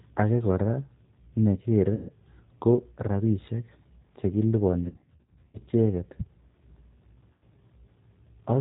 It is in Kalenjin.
age kora nekikere ko rapishek chekilipani icheket